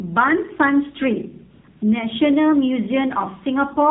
Ban San Street National Museum of Singapore